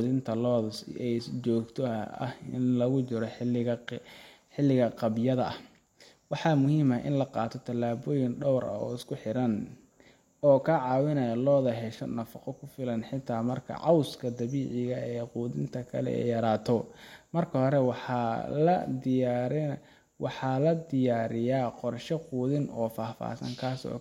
quudinta lo’da ee joogtada ah inta lagu jiro xilliga qabyada ah, waxaa muhiim ah in la qaato tallaabooyin dhowr ah oo isku xidhan oo ka caawinaya in lo’da hesho nafaqo ku filan xitaa marka cawska dabiiciga ah ama quudinta kale ay yaraato. Marka hore, waa in la diyaariyaa qorshe quudin oo faahfaahsan kaas oo